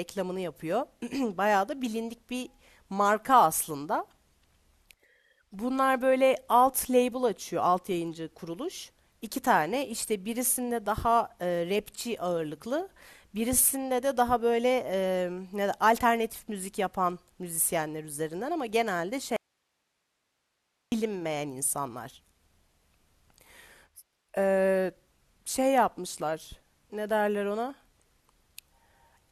reklamını yapıyor bayağı da bilindik bir marka aslında Bunlar böyle alt label açıyor, alt yayıncı kuruluş. İki tane işte birisinde daha e, rapçi ağırlıklı, birisinde de daha böyle e, ne alternatif müzik yapan müzisyenler üzerinden ama genelde şeyler. bilinmeyen insanlar. Ee, şey yapmışlar. Ne derler ona?